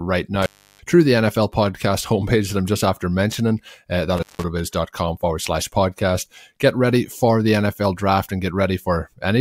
right now through the NFL podcast homepage that I'm just after mentioning. Uh, that rotoviz.com forward slash podcast. Get ready for the NFL draft and get ready for